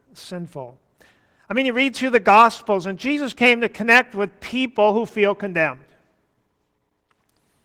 sinful. I mean, you read through the Gospels, and Jesus came to connect with people who feel condemned.